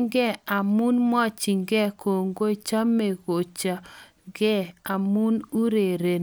amun mwochinge kongoi, chome koche ge amun urereni